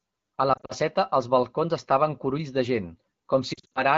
A la placeta, els balcons estaven curulls de gent, com si esperaren